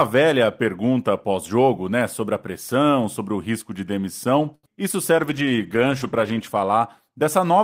velha pergunta pós-jogo, né, sobre a pressão, sobre o risco de demissão, isso serve de gancho para a gente falar dessa nova